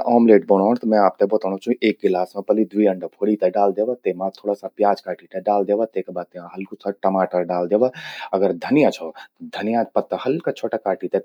ऑमलेट बणौण त मै आपते बतौणूं छूं। एक गिलास मां पलि द्वी अंडा फ्वोड़ि ते डाल द्यवा। तेमा थोड़ा सा प्याज काटी ते डाल द्यवा। तेका बाद तेमा हल्कू सा टमाटर डाल द्यवा। अगर धनिया छौ, धनिया पत्ता हल्का छ्वटा काटी ते